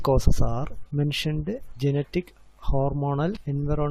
causes are mentioned genetic, hormonal, environmental